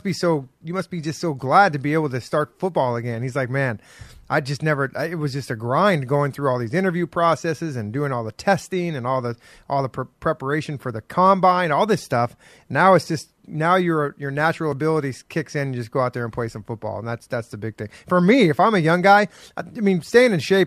be so, you must be just so glad to be able to start football again. He's like, man, I just never. It was just a grind going through all these interview processes and doing all the testing and all the all the pre- preparation for the combine, all this stuff. Now it's just now your your natural abilities kicks in. And you just go out there and play some football, and that's that's the big thing for me. If I'm a young guy, I, I mean, staying in shape